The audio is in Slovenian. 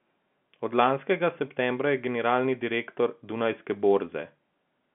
Od lanskega septembra je generalni direktor Dunajske borze.